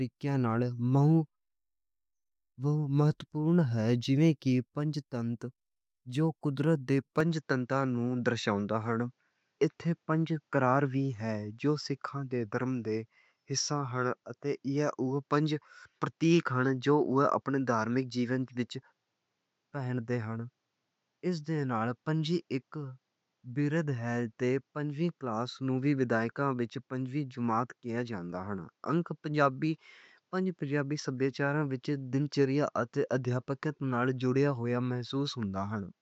طریقیاں نال مہُں وہ مہتوپورن ہے۔ پنج تت جو قدرت دے پنج تتاں نوں درساوندا ہن، ایتھے پنج ککار وی ہن۔ جو سکھاں دے دھرم دے حصہ ہن اتے یہ اوہ پنج پرتیک ہن۔ جو اوہ اپنے دھارمک جیون وچ پہن دے ہن۔ اس دے نال پنجویں کلاس نوں وی پنجویں جماعت کہا جاندا ہے۔ انک پنجابی سبھچار وچ دنچریہ اتے ادھیاپک نال جوڑیا ہویا محسوس ہوندا ہے۔